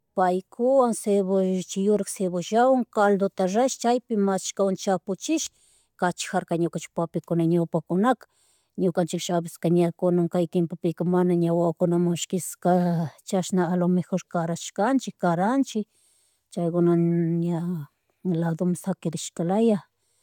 paikuwan ceboll, chay yurak cebollawan caldota ruash chaypimi mashkawan chapuchish kachakjarka ñukanchik papikuna, ñawpakuna ñukanchik a veces ña kunan kay tiempopika mana ña wawakunamash kishas chashna a lo mejor karashkanchik, karanchik chaykuna ña ladomon saquirishka laya